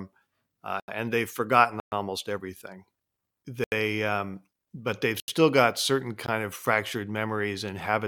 uh, and they've forgotten almost everything they um, but they've still got certain kind of fractured memories and habits